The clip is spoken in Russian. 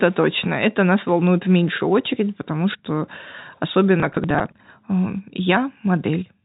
точно. Это нас волнует в меньшую очередь, потому что особенно когда э, я модель.